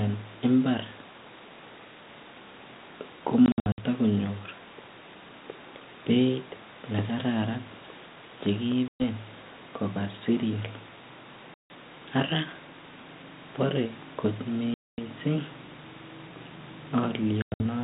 en mbar komoto konyor beit nekararan chekiiben kobaa serial, ara bore kot missing alyonoton